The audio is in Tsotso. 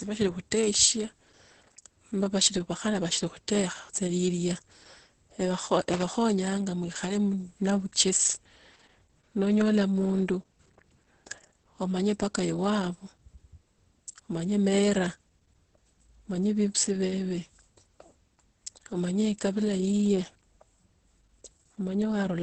ekhonya basili khutesia nomba bakhali khutekha ibakho- ibakhonya baekhale na ulekesi. No onyola mundu omanye mbaka iwabwe. omanye mera. omanye bibisi bebe. omanye ekabile iye. omanye